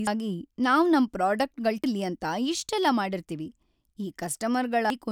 ಆಗಿ ನಾವ್‌ ನಮ್‌ ಪ್ರೋಡಕ್ಟ್‌ಗಳ್‌ ಛಂದಿರ್ಲಿ ಅಂತ ಇಷ್ಟೆಲ್ಲಾ ಮಾಡಿರ್ತೀವಿ, ಈ ಕಸ್ಟಮರ್ಗಳ್‌ ಕಡಿಗ್